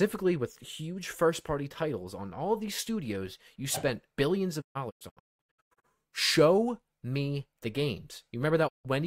specifically with huge first party titles on all these studios you spent billions of dollars on. Show me the games. You remember that Wendy's